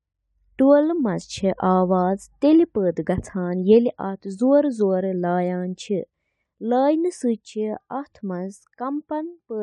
Washing machine چھِ washer کہِ ناوٕ سۭتۍ تہِ زاننہٕ یِوان سۄ مِشیٖن یۄس گنٛدٕ پَلو چھِ واتناوان۔ اَتھ منٛز چھِ اکھ بیرل یَتھ منٛز